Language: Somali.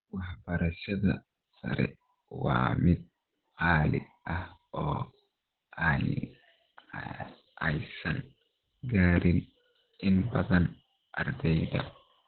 Waxbarashada sare waa mid qaali ah oo aysan gaarin inta badan ardeydha.